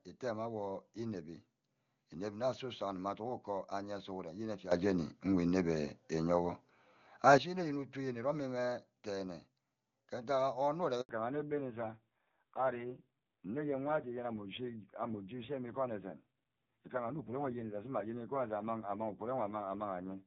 înepbe. inepne yene efai yene ugu inep íyowor. ashinne ítu îrome nne denne kentack onor ureme ikanne ebenezer ari nne ayen wor ame uje ame uje ushi egon esene îganne uguru wor yene asume mme ayen amang uguru wor amang amang aye